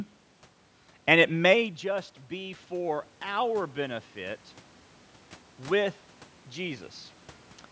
and it may just be for our benefit with Jesus.